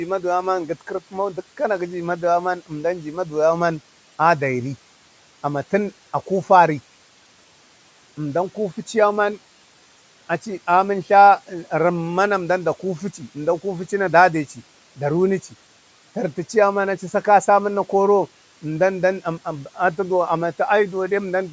maduwa yauman gitkiri pumau dikkana kiji da maduwa emda ji maduwa yauman aderi amati a kufari emdan kufaci yauman aci amin tla rumman da kufaci dadeci da runaci partaciyauman aci sa kasamun na koro emdan dan amat atu duwo amat ai fuwana ai duwan emdan